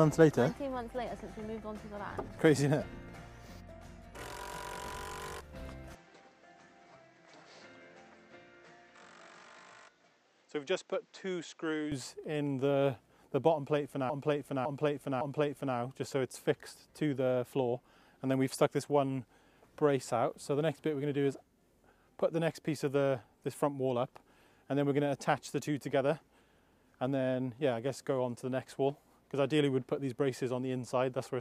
months later? 19 months later since we moved on to the land. Crazy, isn't it? So we've just put two screws in the, the bottom plate for now, just so it's fixed to the floor. And then we've stuck this one brace out. So the next bit we're gonna do is put the next piece of the, this front wall up, and then we're gonna attach the two together and then, yeah, I guess go on to the next wall because ideally we'd put these braces on the inside. That's where